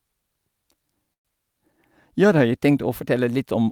Ja, da har jeg tenkt å fortelle litt om